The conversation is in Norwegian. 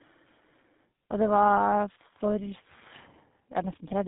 Og det var for f ja, nesten tredve